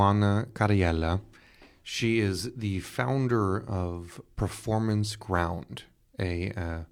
Ioana Cariella. She is the founder of Performance Ground, a uh,